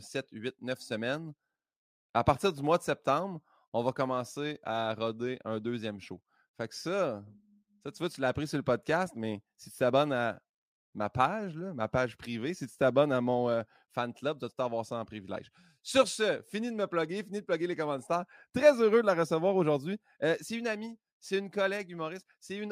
7, 8, 9 semaines. À partir du mois de septembre, on va commencer à roder un deuxième show. Fait que ça, ça, tu vois, tu l'as appris sur le podcast, mais si tu t'abonnes à ma page, ma page privée, si tu t'abonnes à mon euh, fan club, tu vas tout avoir ça en privilège. Sur ce, fini de me plugger, fini de plugger les commanditaires. Très heureux de la recevoir aujourd'hui. Euh, c'est une amie c'est une collègue humoriste, c'est une